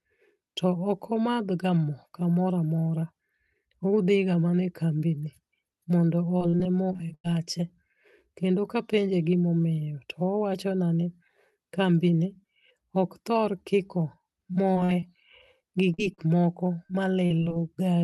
to ok omadhga mo kamoro amora, odhiga mana e kambini mondo oolne mo e gache. Kendo ka penje gima omiyo to owachona ni kambini ok thor kiko moe gi gik moko malilo gari